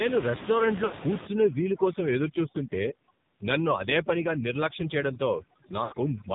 నేను రెస్టారెంట్లో కూర్చునే వీలు కోసం ఎదురుచూస్తుంటే, నన్ను అదేపనిగా నిర్లక్ష్యం చేయటంతో నాకు